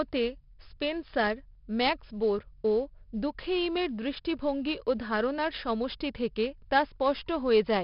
Comte, Spencer, Max Weber ও দুখেইমের দৃষ্টিভঙ্গি ও ধারণার সমষ্টি থেকে, তা স্পষ্ট হয়ে যায়।